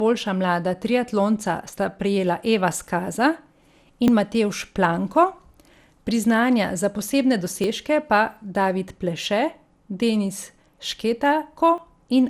najboljša mlada triatlonca sta prejela Eva Skaza in Matevž Planko, priznanja za posebne dosežke pa David Pleše, Denis Šketako in